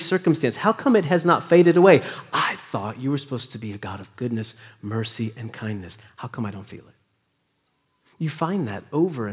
circumstance? How come it has not faded away? I thought you were supposed to be a God of goodness, mercy, and kindness. How come I don't feel it? You find that over